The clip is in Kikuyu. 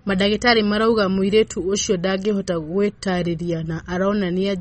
Madagĩtarĩ marauga mũirĩtũ ũcio ndangĩhota gwĩtarĩria na aronania